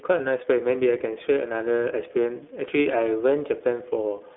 quite a nice place maybe I can share another experience actually I went Japan for